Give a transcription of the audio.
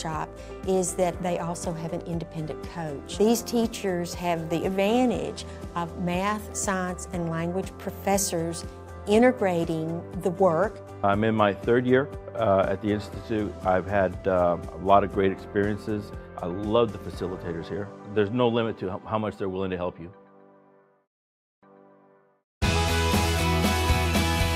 is that they also have an independent coach. These teachers have the advantage of math, science, and language professors integrating the work. I'm in my third year uh, at the Institute. I've had uh, a lot of great experiences. I love the facilitators here. There's no limit to how much they're willing to help you.